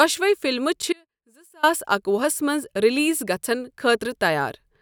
دۄشوے فلمہٕ چھِ ساس اکوُہہَس منٛز ریلیز گژھن خٲطرٕ تیار۔